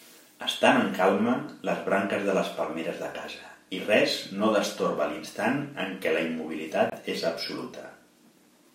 Estan en calma les branques de les palmeres de casa i res no destorba l'instant en què la immobilitat és absoluta.